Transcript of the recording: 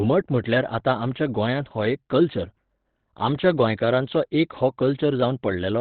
घुमट म्हटल्यार आतां आमच्या गोंयांत हो एक कल्चर. आमच्या गोंयकारांचो एक हो कल्चर जावन पडललो